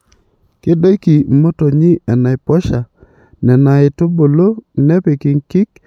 kedoiki motonyi enaiposha nena aitubulu nepik inkik